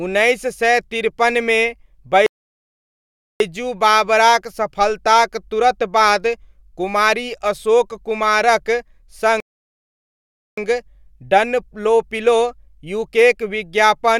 उन्नैस सय तिरपनमे बैजू बावराक सफलताक तुरत बाद कुमारी अशोक कुमारक सङ्ग डनलोपिलो यूकेक विज्ञापन